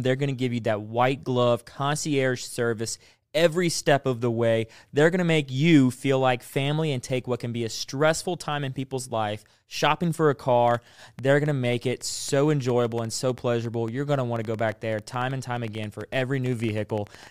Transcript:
They're going to give you that white glove concierge service every step of the way. They're going to make you feel like family and take what can be a stressful time in people's life, shopping for a car. They're going to make it so enjoyable and so pleasurable. You're going to want to go back there time and time again for every new vehicle.